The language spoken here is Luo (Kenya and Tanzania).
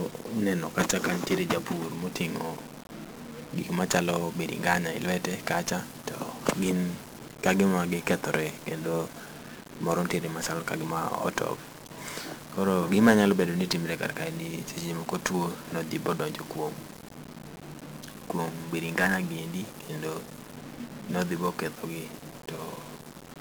neno kacha ka nitiere japur moting'o gik machalo biringanya e lwete kacha to gin kagima gikethore kendo moro nitiere machalo kagima otow. Koro gima nyalo bedo ni timore kar kae ni seche moko tuo nodhi bodonjo kuom kuom biringanya giendi kendo nodhi boketho gi to